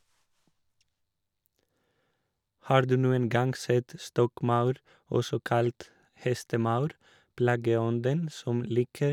Har du noen gang sett stokkmaur, også kalt hestemaur, plageånden som liker